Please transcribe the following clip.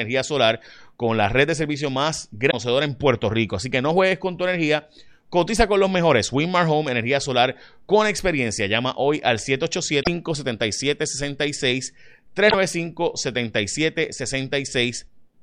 energía solar, con la red de servicio más grande conocedora en Puerto Rico. Así que no juegues con tu energía. Cotiza con los mejores. Winmar Home, energía solar con experiencia. Llama hoy al 787-395-7766. 395-7766.